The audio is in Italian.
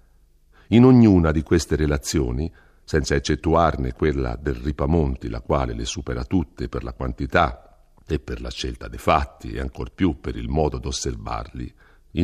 In ognuna di queste relazioni, senza eccettuarne quella del Ripamonti, la quale le supera tutte per la quantità e per la scelta dei fatti e ancor più per il modo d'osservarli, in